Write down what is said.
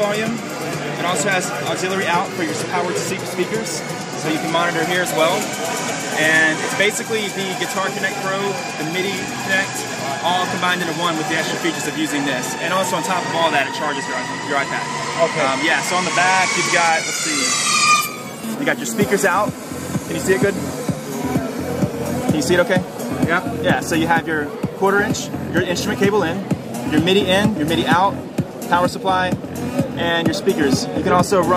volume. It also has auxiliary out for your powered speakers, so you can monitor here as well and it's basically the Guitar Connect Pro, the MIDI Connect, all combined into one with the extra features of using this. And also on top of all that, it charges your, your iPad. Okay. Um, yeah, so on the back, you've got, let's see, you got your speakers out. Can you see it good? Can you see it okay? Yeah. Yeah, so you have your quarter inch, your instrument cable in, your MIDI in, your MIDI out, power supply, and your speakers. You can also